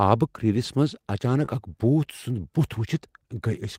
آبہٕ كر٘رِس منز اچانك اكھ بھوٗت سٗند بٗتھ وٗچھِتھ گیہ اسہِ